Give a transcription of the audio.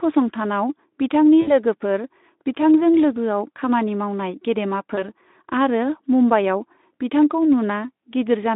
फसंथानाव बिथांनि लोगोफोर, बिथांजों लोगोआव खामानि मावनाय गेदेमाफोर आरो मुम्बाइआव बिथांखौ नुना गिदिर